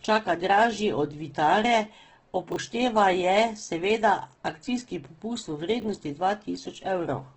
tisočaka dražji od Vitare, upoštevaje seveda akcijski popust v vrednosti dva tisoč evrov.